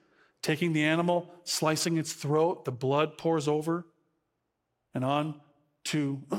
taking the animal, slicing its throat, the blood pours over, and on to